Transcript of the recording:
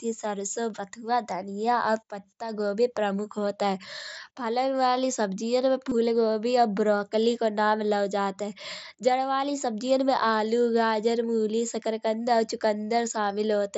सरसों बथुआ धनिया और पत्ता गोभी प्रमुख होत हैं। फलन वाली सब्जियाँ में फूलगोभी और ब्रौकली को नाम लाओ जात हैं। जई वाली सब्जियाँ में आलू गाजर मूली सिखरकंद और चुकंदर शामिल होत